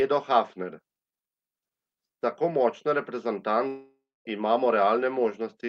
Edo Hafner: "S tako močno reprezentanco imamo realne možnosti